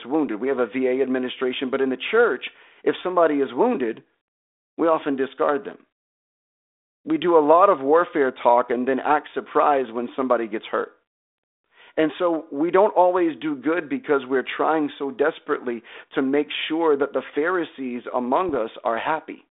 wounded. We have a VA administration, but in the church, if somebody is wounded, we often discard them. We do a lot of warfare talk and then act surprised when somebody gets hurt. And so we don't always do good because we're trying so desperately to make sure that the Pharisees among us are happy.